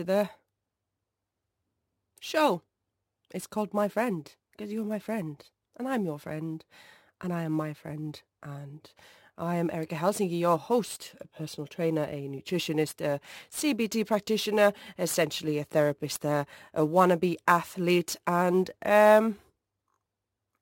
the show. It's called My Friend because you're my friend, and I'm your friend, and I am my friend, and I am Erika Helsinki, your host, a personal trainer, a nutritionist, a CBT practitioner, essentially a therapist, a, a wannabe athlete, and um,